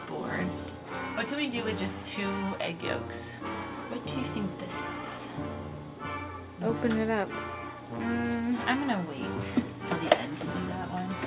bored. What can we do with just two egg yolks? What do you think this is? Open it up. Mm, I'm gonna wait till the end to do that